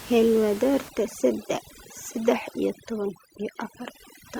hel wadarta saddex iyo toban iyo afar iyo